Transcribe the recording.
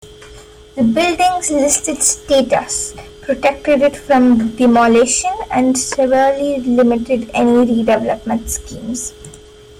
The building's listed status protected it from demolition and severely limited any redevelopment schemes.